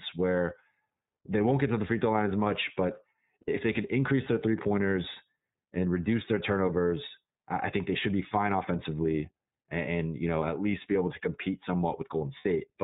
where they won't get to the free throw line as much, but if they can increase their three pointers and reduce their turnovers, I think they should be fine offensively and, and you know at least be able to compete somewhat with Golden State.